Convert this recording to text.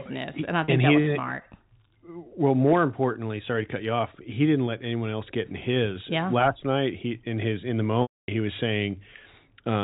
business. And I think that was smart well, more importantly, sorry to cut you off. He didn't let anyone else get in his. Yeah. Last night, he in his in the moment, he was saying, um,